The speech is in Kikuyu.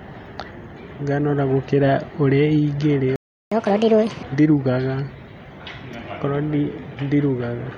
nganora gũkĩra ũrĩa ingĩrĩa, okorwo ndirugaga, okorwo ndirugaga.